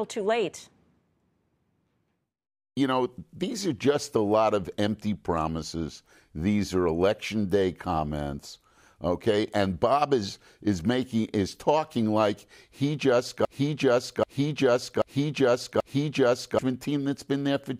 too late you know, these are just a lot of empty promises. These are election day comments. Okay, and Bob is is making is talking like he just got management team that's been there for